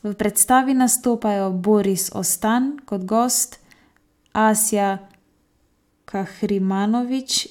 V predstavi nastopajo Boris Ostan kot gost, Asja Kahrimanović